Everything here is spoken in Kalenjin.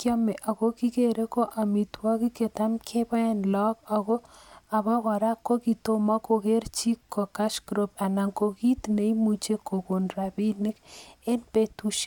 kiome ako kogere KO amitogiik chetam keboen logbook, ak abakora ko kitomo kogeer chi ko cash crop anan kit neimuche kokon rabinik. En betusiechu